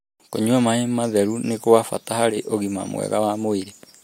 Kũnyua maĩ matheru nĩ kwa bata harĩ ũgima mwega wa mwĩrĩ.